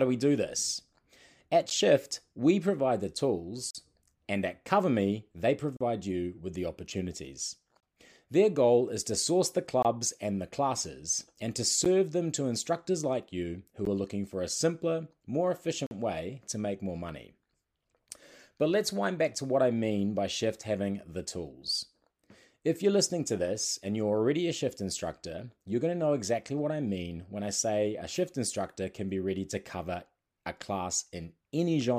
do we do this? At Shift, we provide the tools, and at CoverMe, they provide you with the opportunities. Their goal is to source the clubs and the classes and to serve them to instructors like you who are looking for a simpler, more efficient way to make more money. But let's wind back to what I mean by Shift having the tools. If you're listening to this and you're already a shift instructor, you're going to know exactly what I mean when I say a shift instructor can be ready to cover a class in any